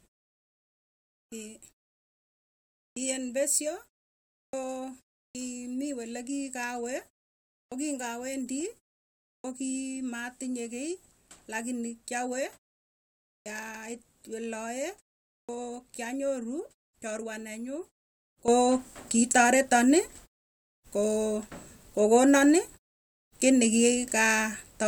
Kiiy en pesyo kokimii olekiawendii kokiimatinye kiiy lakini kwawee yait oloe koo kianyoruu chorwa nenyuu, koo kitaretanii koo kokonanii kii nekikatareten